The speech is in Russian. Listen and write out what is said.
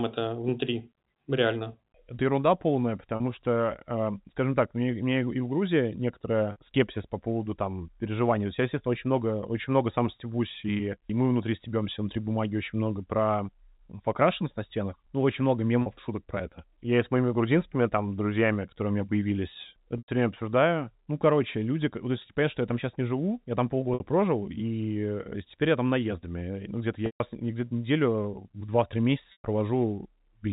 это внутри реально это ерунда полная, потому что, э, скажем так, мне, мне и в Грузии некоторая скепсис по поводу там переживаний. То есть я, естественно, очень много, очень много сам стебусь, и, и мы внутри стебемся, внутри бумаги очень много про покрашенность на стенах. Ну, очень много мемов, шуток про это. Я и с моими грузинскими там друзьями, которые у меня появились, это все время обсуждаю. Ну, короче, люди... То есть, понятно, что я там сейчас не живу, я там полгода прожил, и э, теперь я там наездами. Ну, где-то я раз, где-то неделю в 2-3 месяца провожу в